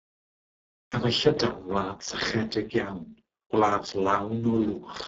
Y mae Llydaw'n wlad sychedig iawn, gwlad lawn o lwch.